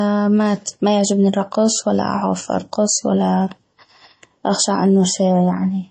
ما يعجبني الرقص ولا اعغف ارقص ولا اغشع انو شي يعني